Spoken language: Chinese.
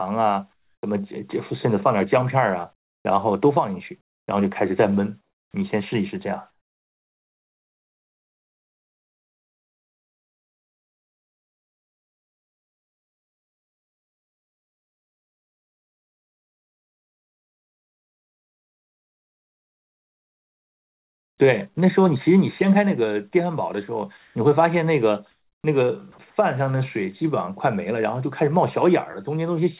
肠啊，什么这这甚至放点姜片儿啊。然后都放进去，然后就开始再焖。你先试一试这样。对，那时候你其实你掀开那个电饭煲的时候，你会发现那个那个饭上的水基本上快没了，然后就开始冒小眼儿了，中间都是一些